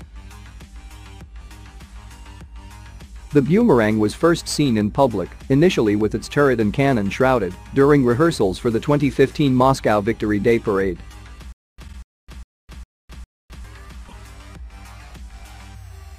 The boomerang was first seen in public, initially with its turret and cannon shrouded, during rehearsals for the 2015 Moscow Victory Day parade.